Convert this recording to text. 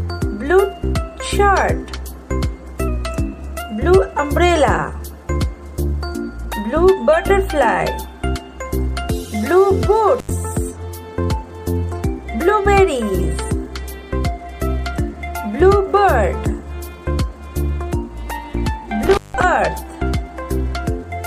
blue shirt blue umbrella blue butterfly blue boots blueberries blue bird earth